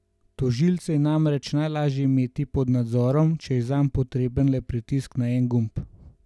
Tožilce je namreč najlažje imeti pod nadzorom, če je zanj potreben le pritisk na en gumb.